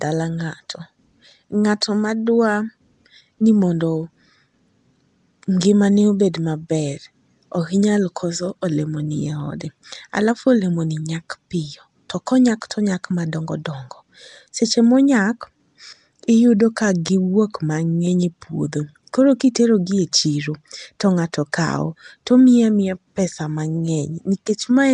dala ng'ato. Ng'ato madwa ni mondo ngimane obed maber okinyal olemo ni e ode. Alafu olemo ni nyak piyo to konyak tonyak madongo dongo. Seche monyak iyudo ka giwuok mangeny e pouodho koro kitero gi e chiro to ng'ato kawo tomiyi amiya pesa mangeny nikech man